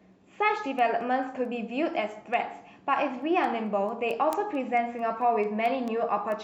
such developments could be viewed as threats but if we are nimble they also present Singapore with many new